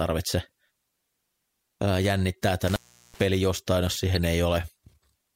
tarvitse jännittää, että peli jostain, jos siihen ei ole